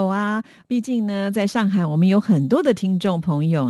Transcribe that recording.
啊？毕竟呢，在上海我们有很多的听众朋友呢。